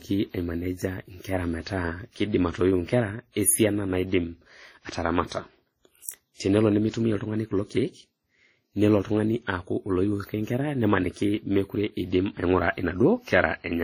aimaneja inkera metaa keidim atoyiu inkera e siana naidim ataramata. Tenelo nemeitumia oltung'ani kulo keek, nelo oltung'ani aaku oloyiu ake inkera nemaniki mekore eidi ataramata inaduo kera